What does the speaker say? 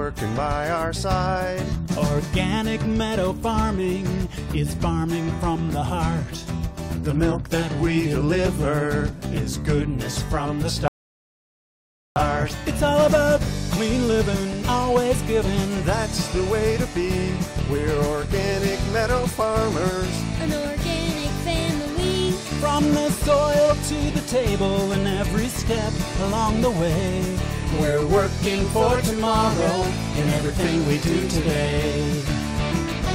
working by our side. Organic meadow farming is farming from the heart. The milk that we deliver is goodness from the start. It's all about clean living, always giving. That's the way to be. We're organic meadow farmers. An organic family. From the soil to the table and every step along the way. We're working for tomorrow in everything we do today.